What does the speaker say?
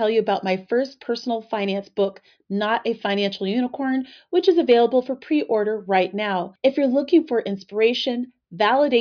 you about my first personal finance book, Not a Financial Unicorn, which is available for pre order right now. If you're looking for inspiration, validation,